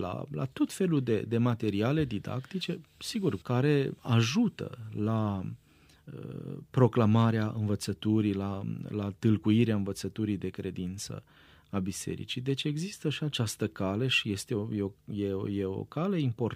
la, la tot felul de, de materiale didactice, sigur, care ajută la proclamarea învățăturii, la, la tâlcuirea învățăturii de credință a bisericii. Deci există și această cale și este o, e, o, e, o, e o cale